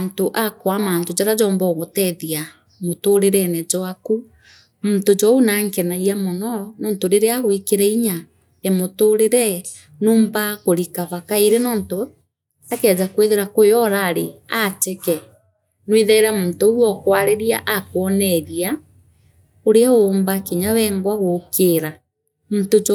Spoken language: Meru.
mantu aakwaa mantu jaria jombaa gagutehtia muturirene jwaku muntu jou naankenagia mono noontu riria gwikira inya ee muturire nuambaa kurecoroea kairi noontu aakeja kwithirwa kwiorari oacheka nwithaira muntuu ookwariria aakwoneria uria umba kinya wingwa gukira muntu